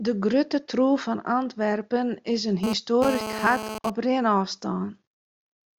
De grutte troef fan Antwerpen is in histoarysk hart op rinôfstân.